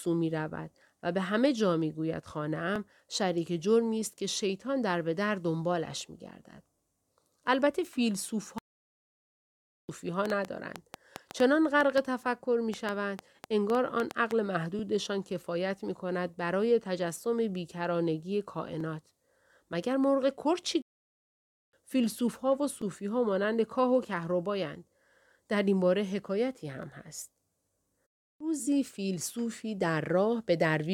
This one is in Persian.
سو می رود و به همه جا می گوید خانم شریک جرمی است که شیطان در به در دنبالش می گردد. البته فیلسوف ها صوفی ها ندارند. چنان غرق تفکر می شوند انگار آن عقل محدودشان کفایت می کند برای تجسم بیکرانگی کائنات. مگر مرغ کرچید فیلسوف ها و صوفی ها مانند کاه و کهربایند. در این باره حکایتی هم هست. روزی فیلسوفی در راه به درویشی